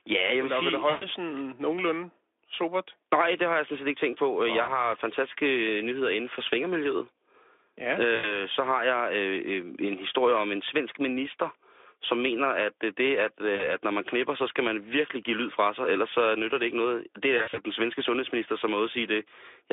Ja, jeg vil eller sige... Eller vil det holde det sådan nogenlunde? Sobert? Nej, det har jeg slet ikke tænkt på. Oh. Jeg har fantastiske øh, nyheder inden for svingermiljøet. Ja. Øh, så har jeg øh, øh en historie om en svensk minister, som mener, at øh, det, at, at når man knipper, så skal man virkelig give lyd fra sig, ellers så nytter det ikke noget. Det er altså den svenske sundhedsminister, som må sige det.